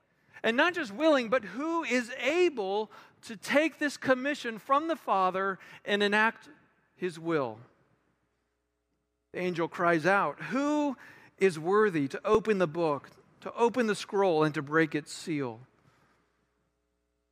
and not just willing, but who is able to take this commission from the Father and enact his will. The angel cries out, Who is worthy to open the book, to open the scroll, and to break its seal?